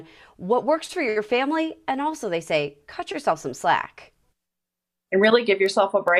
what works for your family. And also, they say, cut yourself some slack. And really give yourself a break